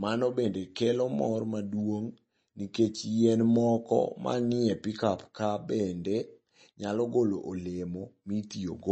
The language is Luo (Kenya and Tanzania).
Mano bende kelo mor maduong' nikech yien moko manie pickup ka bende nyalo golo olemo mitiyogo